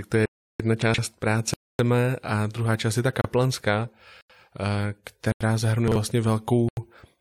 to je jedna část práce mé a druhá část je ta kaplanská, která zahrnuje vlastně velkou